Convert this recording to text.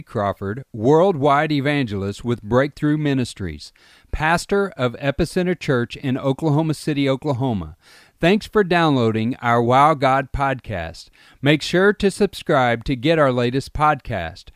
Crawford, worldwide evangelist with Breakthrough Ministries, pastor of Epicenter Church in Oklahoma City, Oklahoma. Thanks for downloading our Wow God podcast. Make sure to subscribe to get our latest podcast.